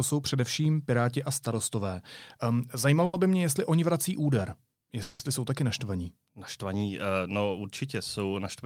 jsou především Piráti a starostové. Um, zajímalo by mě, jestli oni vrací úder. Jestli jsou taky naštvaní? Naštvaní, eh, no určitě jsou naštvaní